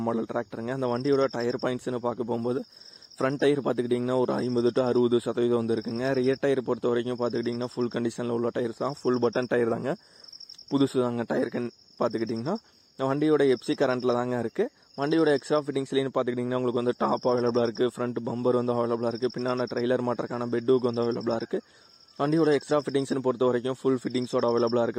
model டிராக்டருங்க அந்த வண்டியோட tyre பாயிண்ட்ஸ்னு பார்க்க போகும்போது ஃப்ரண்ட் டயர் பார்த்துக்கிட்டிங்கன்னா ஒரு ஐம்பது டு அறுபது சதவீதம் வந்து இருக்குங்க ரியர் டயர் பொறுத்த வரைக்கும் பார்த்துக்கிட்டிங்கன்னா ஃபுல் கண்டிஷனில் உள்ள டயர்ஸ் தான் ஃபுல் பட்டன் டயர் தாங்க புதுசு தாங்க டயர் கண் பார்த்துக்கிட்டிங்கன்னா வண்டியோட எப்சி கரண்ட்டில் தாங்க இருக்குது வண்டியோட எக்ஸ்ட்ரா ஃபிட்டிங்ஸ்லேயும் பார்த்துக்கிட்டிங்கன்னா உங்களுக்கு வந்து டாப் அவைலபிளாக இருக்குது ஃப்ரண்ட் பம்பர் வந்து அவைலபிளாக இருக்குது பின்னாடி ட்ரெய்லர் மாட்டுறக்கான பெட்டுக்கு வந்து அவைலபிளாக இருக்குது வண்டியோட எக்ஸ்ட்ரா ஃபிட்டிங்ஸ்னு பொறுத்த வரைக்கும் ஃபுல் ஃபிட்டிங்ஸோட அவைலபிளாக இருக்க